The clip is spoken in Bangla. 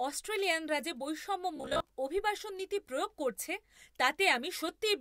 অস্ট্রেলিয়ানরা যে বৈষম্যমূলক অভিবাসন নীতি প্রয়োগ করছে তাতে আমি সত্যিই